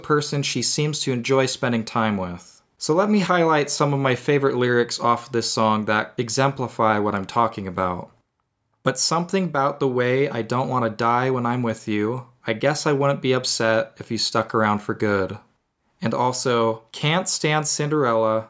person she seems to enjoy spending time with. So let me highlight some of my favorite lyrics off this song that exemplify what I'm talking about. But something about the way I don't want to die when I'm with you, I guess I wouldn't be upset if you stuck around for good. And also, can't stand Cinderella,